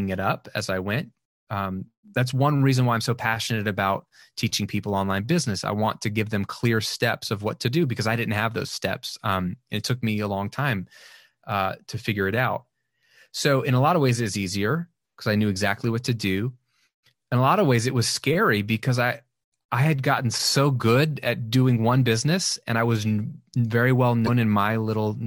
it up as I went. Um, that's one reason why I'm so passionate about teaching people online business. I want to give them clear steps of what to do because I didn't have those steps. Um, it took me a long time uh, to figure it out. So in a lot of ways, it's easier because I knew exactly what to do. In a lot of ways, it was scary because I I had gotten so good at doing one business, and I was n- very well known in my little